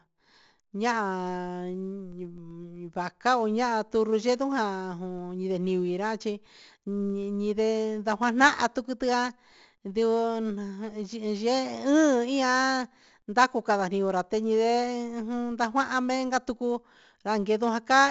ña'a vakaó ña'a turu'u yendonján, on ni nrivii yachí nu nindé najanua tudiajan ndioña yiye'e hum i'an ndakokanra tionra teñindee ujun ndakua menkatu'u ndakendon kai